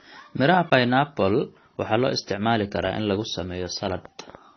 Midhaha pineappla waxaa loo isticmaali karaa in lagu sameeyo saladh.